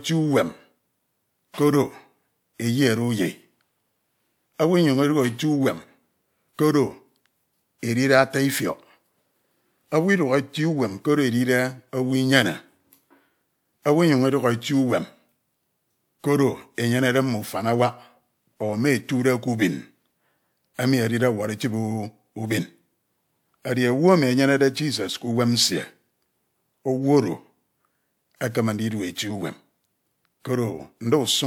eti uwem, koro eyiede uyi, owu Inyuñ Idukhọ eti uwem koro edide ata Ifiọk, owu Iduhe eti uwem koro edide owu Inyene, owu Inyuñ Iduhọ eti uwem koro enyenede mm’ufan awak etude k’ubin emi edide ọwọrọ etip ubin edi owu emi enyenede Jesus k’uwem nsie, owu oro, ekeme ndidu eti uwem koro nda usuñ